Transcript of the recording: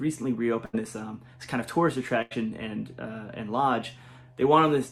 recently reopened this um, this kind of tourist attraction and uh, and lodge they want him